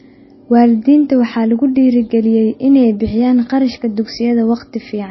Waalidiinta waxaa lagu dhiirigeliyay inay bixiyaan kharashka dugsiyada wakhti fican.